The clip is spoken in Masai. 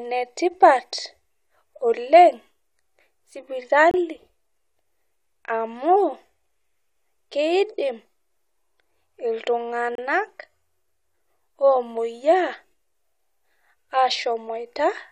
Enetipat oleng sipitali amu kidim iltunganak omoyiaa ashomoita